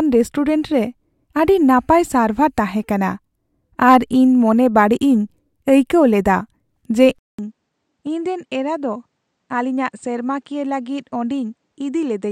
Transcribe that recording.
restaurant ᱨᱮ ᱟᱹᱰᱤ ᱱᱟᱯᱟᱭ ᱥᱟᱨᱵᱷᱟᱨ ᱛᱟᱦᱮᱸ ᱠᱟᱱᱟ ᱟᱨ ᱤᱧ ᱢᱚᱱᱮ ᱵᱟᱲᱤᱡ ᱤᱧ ᱟᱹᱭᱠᱟᱹᱣ ᱞᱮᱫᱟ ᱡᱮ ᱤᱧ ᱤᱧᱨᱮᱱ ᱮᱨᱟ ᱫᱚ ᱟᱹᱞᱤᱧᱟᱜ ᱥᱮᱨᱢᱟᱠᱤᱭᱟᱹ ᱞᱟᱹᱜᱤᱫ ᱚᱸᱰᱮᱧ ᱤᱫᱤ ᱞᱮᱫᱮᱭᱟ